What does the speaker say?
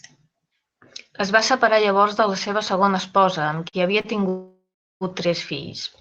Es va separar llavors de la seva segona esposa amb qui havia tingut tres fills.